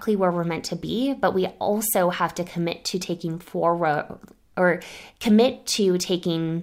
where we're meant to be, but we also have to commit to taking forward or commit to taking